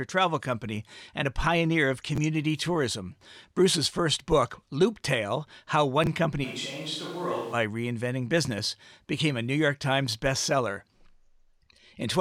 travel company, and a pioneer of community tourism. Bruce's first book, Looptail How One Company Changed the World by Reinventing Business, became a New York Times bestseller. In